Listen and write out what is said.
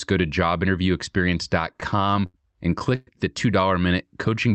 go to jobinterviewexperience.com and click the $2 minute coaching